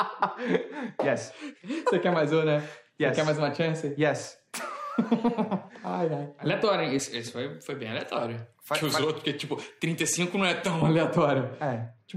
yes. Você quer mais um, né? Yes. Você quer mais uma chance? Yes. ai, ai. Aleatório, hein? Esse, esse foi, foi bem aleatório. Faz, que os outros, porque, tipo, 35 não é tão aleatório. É. Tipo,